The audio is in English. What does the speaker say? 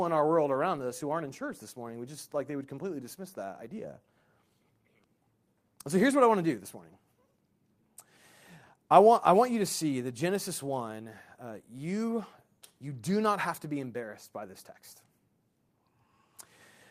in our world around us who aren't in church this morning would just like they would completely dismiss that idea. So here's what I want to do this morning I want, I want you to see that Genesis 1, uh, you, you do not have to be embarrassed by this text.